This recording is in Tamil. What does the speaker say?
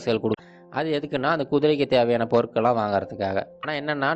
காசுகள் அது எதுக்குன்னா அந்த குதிரைக்கு தேவையான பொருட்கள்லாம் வாங்குறதுக்காக ஆனால் என்னென்னா